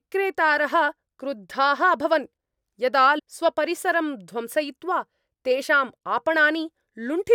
विक्रेतारः क्रुद्धाः अभवन् यदा स्वपरिसरं ध्वंसयित्वा तेषाम् आपणानि